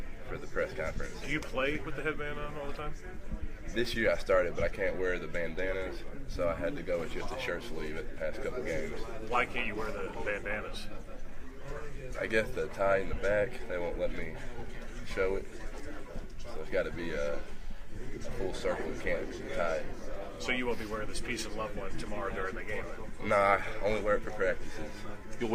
for the press conference. Do you play with the headband on all the time? This year I started, but I can't wear the bandanas, so I had to go with just a shirt sleeve at the past couple games. Why can't you wear the bandanas? I guess the tie in the back they won't let me show it, so it's got to be a, a full circle. You can't tie. So you won't be wearing this peace of love one tomorrow during the game. Then. Nah, only wear it for practices. You'll